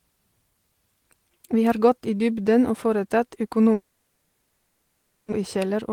- Vi har gått i dybden og foretatt økonomisk i kjeller